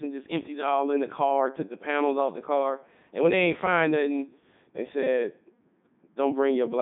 and just emptied it all in the car, took the panels off the car. And when they ain't find nothing, they said, Don't bring your